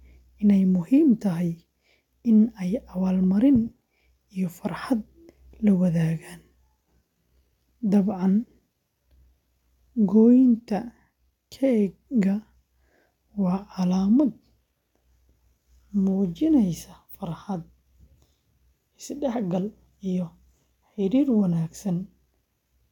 inay muhiim tahay in ay abaalmarin iyo farxad la wadaagaan. Dabcan, gooynta keg-ga waa calaamad muujineysa farxad, isdhexgal iyo xiriir wanaagsan